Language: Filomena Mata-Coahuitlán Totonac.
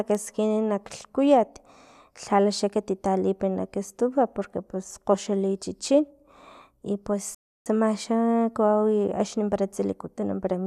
maklakaskin klhkuyat, lhala xa katitalip nak estufa porque pus kgoxa lichichin i pues tsama xa kawawi axni para tsilikutuna para